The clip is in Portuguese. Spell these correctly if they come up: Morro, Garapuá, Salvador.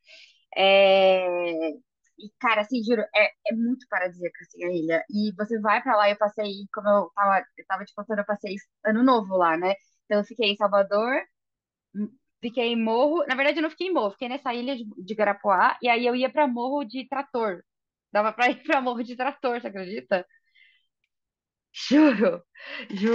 É, E, cara, assim, juro, é, é muito paradisíaca, assim, a ilha. E você vai pra lá, eu passei, como eu tava, eu tava te contando, eu passei ano novo lá, né? Então eu fiquei em Salvador, m- fiquei em Morro. Na verdade, eu não fiquei em Morro, fiquei nessa ilha de, de Garapuá, e aí eu ia pra Morro de Trator. Dava pra ir pra Morro de Trator, você acredita? Juro, juro,